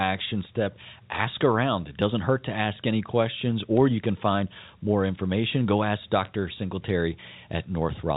action step, ask around. It doesn't hurt to ask any questions, or you can find more information. Go ask Dr. Singletary at North